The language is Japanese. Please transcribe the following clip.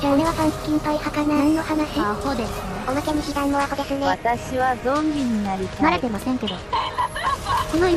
じゃ俺はパンチキン派かな。何の話アホですおまけに被弾もアホですね。私はゾンビになりたい。慣れてませんけど。この入